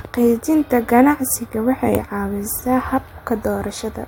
Xaqiijinta aqoonsiga waxay caawisaa habka doorashada.